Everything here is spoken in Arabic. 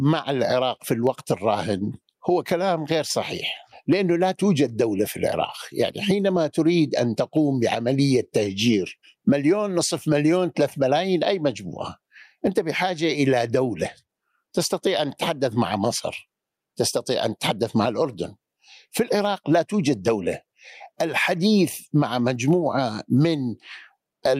مع العراق في الوقت الراهن هو كلام غير صحيح لأنه لا توجد دولة في العراق يعني حينما تريد أن تقوم بعملية تهجير مليون نصف مليون ثلاث ملايين أي مجموعة أنت بحاجة إلى دولة تستطيع أن تتحدث مع مصر تستطيع أن تتحدث مع الأردن في العراق لا توجد دولة الحديث مع مجموعة من